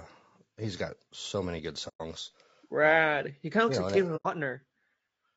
he's got so many good songs. Rad. He kind of looks you know, like Taylor Lautner.